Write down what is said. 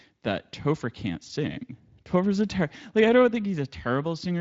that Topher can't sing. Topher's a ter- like I don't think he's a terrible singer.